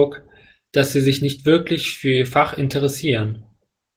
dass sie sich nicht wirklich für ihr Fach interessieren.